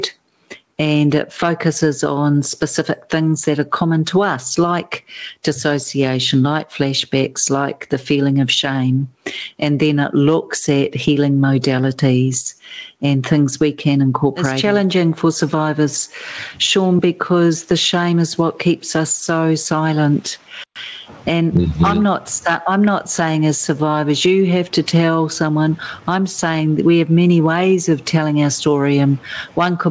and it focuses on specific things that are common to us, like dissociation, like flashbacks, like the feeling of shame. And then it looks at healing modalities and things we can incorporate. It's challenging for survivors, Sean, because the shame is what keeps us so silent. And mm-hmm. I'm not I'm not saying as survivors you have to tell someone. I'm saying that we have many ways of telling our story, and one could